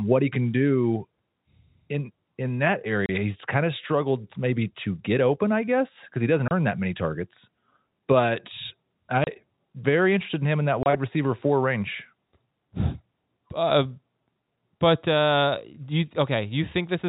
what he can do in in that area. He's kind of struggled maybe to get open, I guess, because he doesn't earn that many targets. But I very interested in him in that wide receiver four range. Uh, but uh, you okay? You think this